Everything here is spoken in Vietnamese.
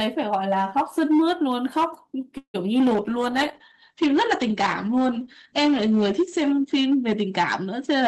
đấy phải gọi là khóc sướt mướt luôn khóc kiểu như lụt luôn đấy phim rất là tình cảm luôn em là người thích xem phim về tình cảm nữa cho nên